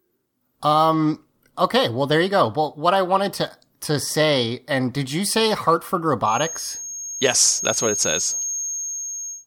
Um. Okay. Well, there you go. Well, what I wanted to to say, and did you say Hartford Robotics? Yes, that's what it says.